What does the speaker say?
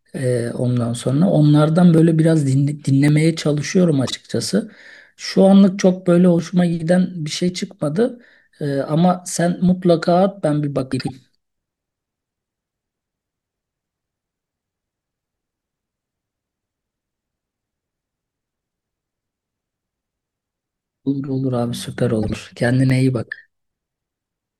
e, ondan sonra onlardan böyle biraz din- dinlemeye çalışıyorum açıkçası. Şu anlık çok böyle hoşuma giden bir şey çıkmadı E, ama sen mutlaka at ben bir bakayım. Olur olur abi süper olur kendine iyi bak.